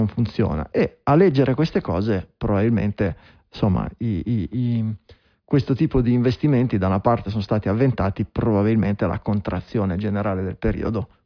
funziona. E a leggere queste cose probabilmente insomma i, i, i, questo tipo di investimenti da una parte sono stati avventati, probabilmente la contrazione generale del periodo